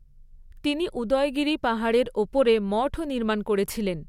তিনি উদয়গিরি পাহাড়ের ওপরে মঠও নির্মাণ করেছিলেন।